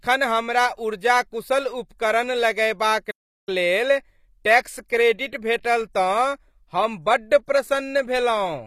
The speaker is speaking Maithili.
जखन हमरा ऊर्जा कुशल उपकरण लगयबाक लेल टैक्स क्रेडिट भेटल तँ हम बड्ड प्रसन्न भेलहुँ।